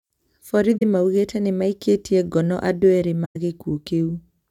Borithi maugĩte nimaikĩtie ngono andũ erĩ ma gĩkuũ kiu